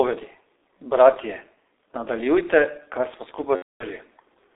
odpovedi: "Bratje", nadaljujte, kar smo skupaj začeli.